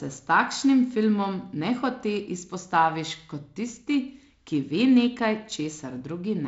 s takšnim filmom nehote izpostaviš kot tisti, ki ve nekaj, česar drugi